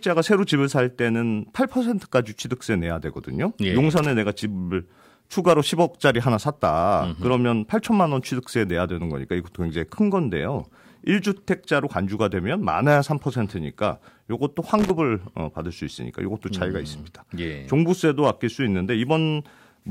새로 집을 살 때는 8%까지 취득세 내야 되거든요. 예. 용산에 내가 집을 추가로 10억짜리 하나 샀다. 음흠. 그러면 8천만 원 취득세 내야 되는 거니까 이것도 굉장히 큰 건데요. 1주택자로 간주가 되면 많아야 3%니까 요것도 환급을 어, 받을 수 있으니까 요것도 차이가 음. 있습니다. 예. 종부세도 아낄 수 있는데 이번